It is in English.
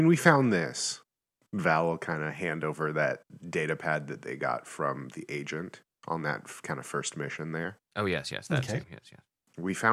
we found this. Val will kind of hand over that data pad that they got from the agent on that f- kind of first mission there. Oh, yes, yes, that okay. Yes, yes. We found